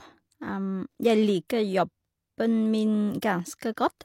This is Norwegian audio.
Jeg liker jobben min ganske godt.